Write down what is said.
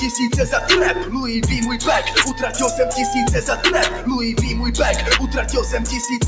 tisíce za trap Louis V můj back, utratil jsem tisíce za trap Louis V můj back, utratil jsem tisíce